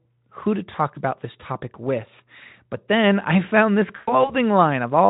who to talk about this topic with. But then I found this clothing line of all